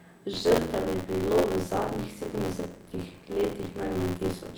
Žrtev je bilo v zadnjih sedemdesetih letih najmanj tisoč.